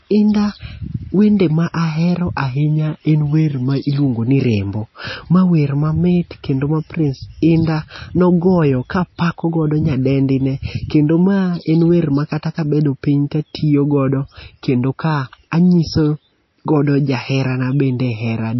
Hinda wende ma ahero ahinya en wer ma iluongo ni Rembo mawer ma mit kendo ma Prince Hinda nogoyo kapako godo nyadendi ne kendo ma en wer makata kabedo piny katiyo godo kendo ka anyiso godo jaherana bende hera